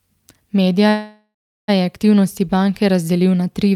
Medja je aktivnosti banke razdelil na tri